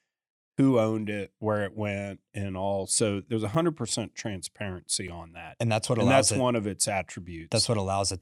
who owned it, where it went, and all. So there's 100% transparency on that. And that's what allows and that's it, one of its attributes. That's what allows it